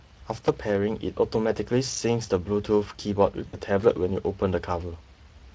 after pairing it automatically syncs the bluetooth keyboard with tablet when you open the cover